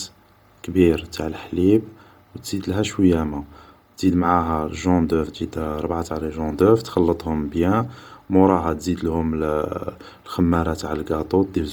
كبير تاع الحليب و تزيدلها شوية ماء تزيد معاها جون دوف ربعة تاع لي جون دوف تخلطهم بيان موراها تزيدلهم الخمارة تاع القاطو دير